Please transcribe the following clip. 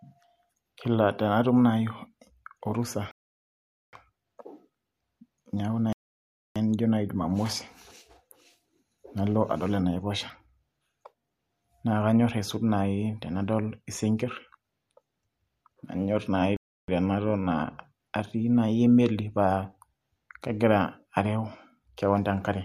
kila tenatum naaji orusa, teneeku naaji jumamosi, nalo adol enaiposha. naa kanyora aisul naaji tenadol isinkir, kanyor naaji tenaton aa atii naaji emeli. naton aing'or naaji te nkare.